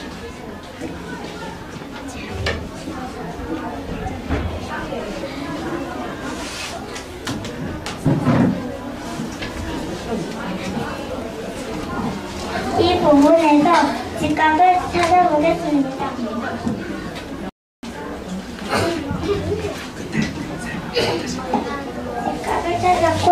이 부분에서 직각을 찾아보겠습니다. 집값을 찾았고